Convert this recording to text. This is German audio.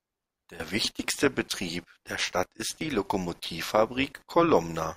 Der wichtigste Betrieb der Stadt ist die Lokomotivfabrik Kolomna.